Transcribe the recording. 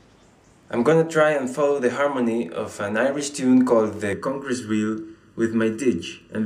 I'm gonna try and follow the harmony of an Irish tune called the Congress Reel with my didge and